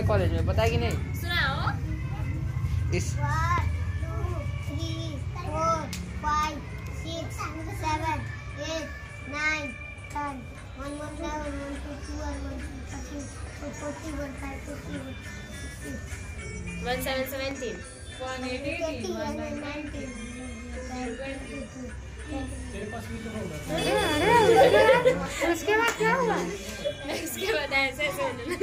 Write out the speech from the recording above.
College में पता है कि नहीं सुनाओ इस 1717. 118. 119. 120. उसके बाद क्या हुआ उसके बाद ऐसे